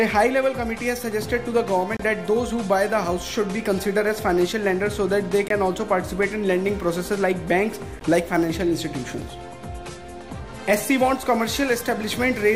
A high level committee has suggested to the government that those who buy the house should be considered as financial lenders so that they can also participate in lending processes like banks, like financial institutions. SC wants commercial establishment